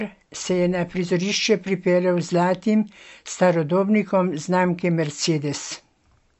se je na prizorišče pripeljal z zlatim starodobnikom znamke Mercedes.